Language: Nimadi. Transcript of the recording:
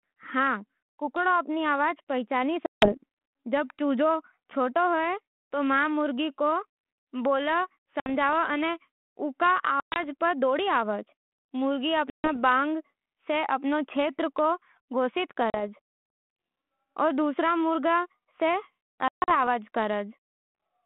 हाँ, कुक्कड़ अपन आवाज पहाचानी सकज। जब चूजा छोटो होवे, तो माँ मुर्गी को बोल अने उँका आवाज पे दौड़े आवज| मुर्गा अपन बांग से अपन क्षेत्र को घोसित करवे अने दूसरां मुर्गां से अलग आवाज करवे।